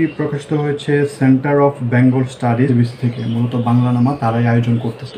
প্রকাশিত হয়েছে Centre of Bengal Studies CBC থেকে মূলত বাংলা নামা তারাই আয়োজন করতেছেন তো